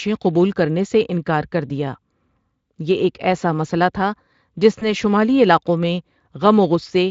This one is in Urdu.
قبول کرنے سے انکار کر دیا، یہ ایک ایسا مسئلہ تھا جس نے شمالی علاقوں میں غم و غصے